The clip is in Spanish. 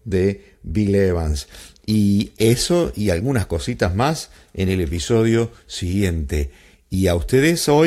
de Bill Evans. Y eso y algunas cositas más en el episodio siguiente. Y a ustedes hoy